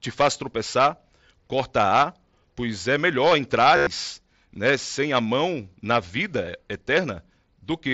te faz tropeçar, corta-a pois é melhor entrares né, sem a mão na vida eterna do que